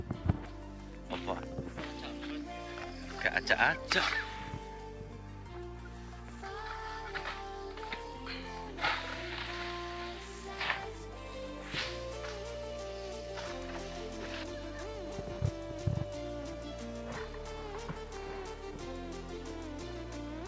Apa? Gak acak ajak